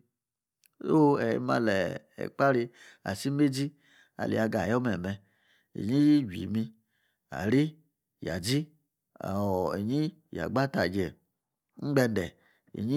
soo eyi mali ekapri asi imeizi aleyi ayoor me ni me inyi yi chu imi arei ya zi. Aaor enyi ya gba ataje ingbende inyi